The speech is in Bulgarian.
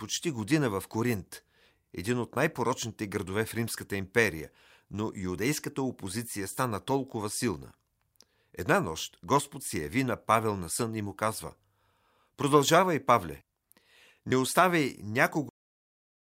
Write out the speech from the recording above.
почти година в Коринт, един от най-порочните градове в Римската империя, но юдейската опозиция стана толкова силна. Една нощ Господ се яви на Павел на сън и му казва «Продължавай, Павле, не оставяй някого